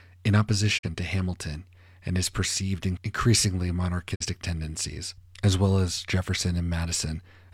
in opposition to Hamilton and his perceived increasingly monarchistic tendencies, as well as Jefferson and Madison